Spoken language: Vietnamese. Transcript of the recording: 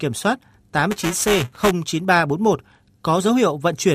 kiểm soát 89C09341 có dấu hiệu vận chuyển